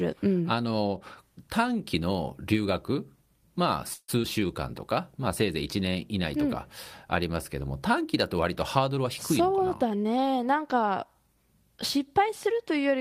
る、うん、あの短期の留学まあ数週間とか、まあ、せいぜい1年以内とかありますけども、短期だと割とハードルは低いのかなそうだねなんか失敗するというより